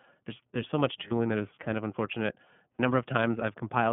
There's there's so much tooling that is kind of unfortunate. number of times I've compiled